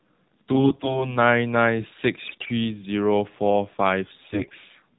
two two nine nine six three zero four five six